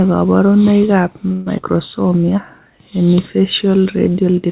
kabarunoik ab microsomia hemifacial radial